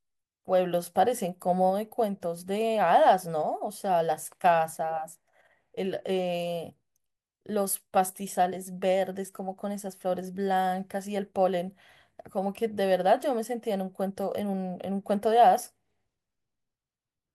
pueblos parecen como de cuentos de hadas, ¿no? O sea, las casas, el, eh, los pastizales verdes, como con esas flores blancas y el polen. Como que de verdad yo me sentía en un cuento, en un, en un cuento de hadas.